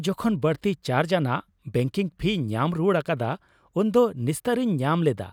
ᱡᱚᱠᱷᱚᱱ ᱵᱟᱹᱲᱛᱤ ᱪᱟᱨᱡᱽᱼᱟᱱᱟᱜ ᱵᱮᱝᱠᱤᱝ ᱯᱷᱤ ᱧᱟᱢ ᱨᱩᱣᱟᱹᱲ ᱟᱠᱟᱫᱟ ᱩᱱᱫᱚ ᱱᱤᱥᱛᱟᱹᱨᱤᱧ ᱧᱟᱢ ᱞᱮᱫᱟ ᱾